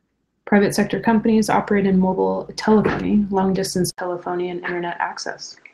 Private sector companies operate in mobile telephony, long distance telephony and Internet access.